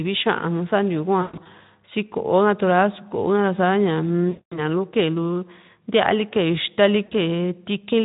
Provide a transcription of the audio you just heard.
xa´an nú santiu hua sii koó ha tukura asu ko´o ha ra sá ñá nùù kee lu ntíaa li kee ixta li kee tiki´n